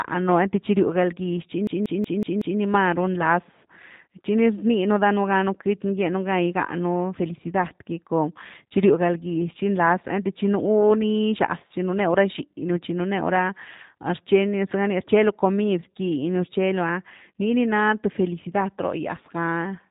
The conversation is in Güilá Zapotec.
nú qinty vhi ryw galgyx tchi ni máru nlaz, tchi ni rniinu danu ganu queity nú gien nú gan gigá nú felicidad qy com chi riw galgyx chi nlaz, qinty tchi ´nú nixaz tchi núnew ra xiñu tchi nú new ra, rchelu, zega nia rchelu comid rquiñu rchelu’a nii ni nath felicidad róhgyas ga